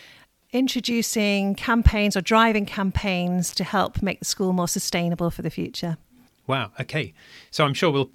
introducing campaigns or driving campaigns to help make the school more sustainable for the future. Wow. Okay. So I'm sure we'll